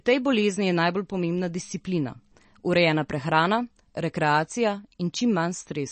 tej bolezni je najbolj pomembna disciplina, urejena prehrana, rekreacija in čim manj stresov.